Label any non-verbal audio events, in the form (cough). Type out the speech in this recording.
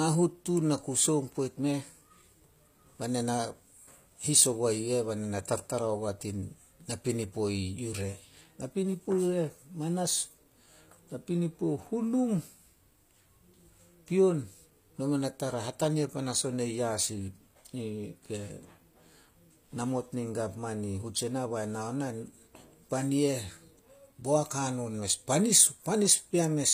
Mahut tun na ku sioung poit meh, bai na na, his ogua yu eh bai na na tartara ogua tin napinipo i yu re. Napinipo i eh manas, napinipo hunung. Pion noma na tara, hatahia panas ona yas (hesitation) ke namot nin govman i Hutsena bai nao nah, pan i eh, boak hanon mes. Panis- panis pea mes,